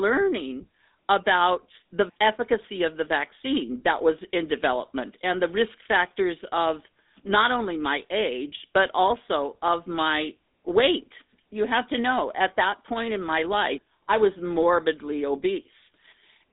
learning about the efficacy of the vaccine that was in development and the risk factors of not only my age, but also of my weight. You have to know at that point in my life, I was morbidly obese.